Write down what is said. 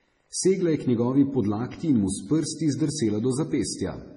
Segla je k njegovi podlakti in mu s prsti zdrsela do zapestja.